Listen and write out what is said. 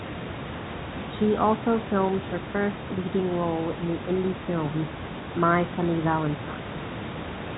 She also filmed her first leading role in the indie film "My Funny Valentine".